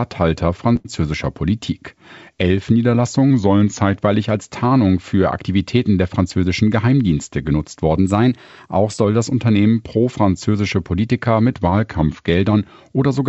Statthalter französischer Politik. Elf Niederlassungen sollen zeitweilig als Tarnung für Aktivitäten der französischen Geheimdienste genutzt worden sein. Auch soll das Unternehmen pro-französische Politiker mit Wahlkampfgeldern oder sogar